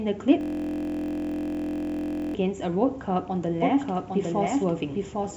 the clip against a road curb on the left before swerving